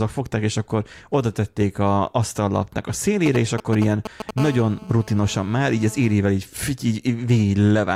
fogták, és akkor oda tették a asztallapnak a szélére, és akkor ilyen nagyon rutinosan már, így az érével így, így, így mhm. így levágták.